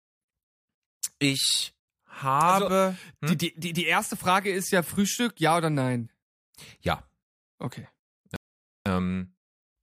ich also, habe. Also, hm? die, die, die erste Frage ist ja Frühstück, ja oder nein? Ja. Okay. Ähm,